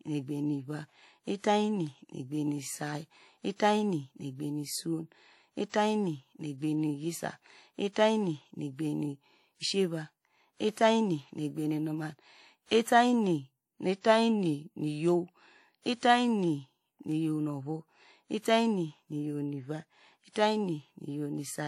nu eqbany nu iva, itany ini nu eqbany nu saȳ, itany ini nu eqbany nu isuwon, itany ini nu egbany nu yisa, itany ini nu eqbany nu siyeva itany ini nu eqbany nu inuman, itany ini nu itany ini nu iyor, itany ini nu i̱yow nu ovui, itany ini nu iyow nu ivoī itany ini nu iyow nu saȳ